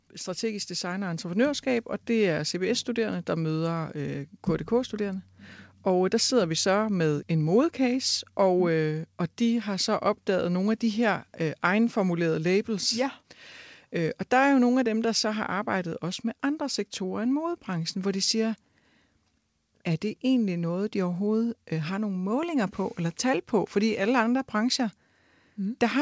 strategisk design og entreprenørskab, og det er CBS-studerende, der møder øh, KDK-studerende. Og øh, der sidder vi så med en modecase, og, mm. øh, og de har så opdaget nogle af de her øh, egenformulerede labels. Ja. Øh, og der er jo nogle af dem, der så har arbejdet også med andre sektorer end modebranchen, hvor de siger, er det egentlig noget, de overhovedet øh, har nogle målinger på eller tal på? Fordi alle andre brancher Mm. Der har